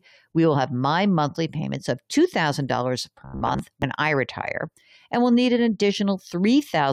we will have my monthly payments of $2,000 per month when I retire, and we'll need an additional $3,000